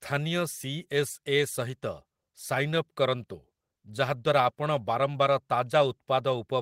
ସ୍ଥାନୀୟ C. S. A. ସହିତ sign up କରନ୍ତୁ ଯାହାଦ୍ଵାରା ଆପଣ ବାରମ୍ବାର ତାଜା ଉତ୍ପାଦ